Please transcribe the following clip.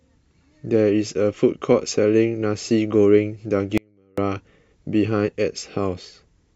there is a food court selling Nasi Goreng Daging Merah behind Add's house